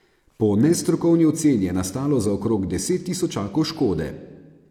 Po nestrokovni oceni je nastalo za okrog deset tisočakov škode.